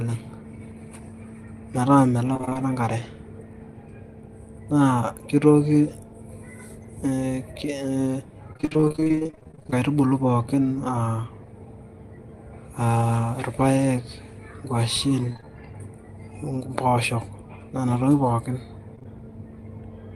oleng' metaa melau aikata enkare. Naa kitooki nkaitubulu pookin a a irpaek, ng'washen, mboosho nena tokitin pookin.